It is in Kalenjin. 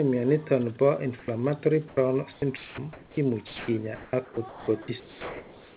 mioniton po inflammatory Brown syndrome kimuche kinya ak corticosteroids.